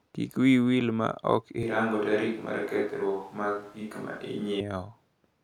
Kik wiyi wil maok irango tarik mar kethruok mar gikmainyiewo.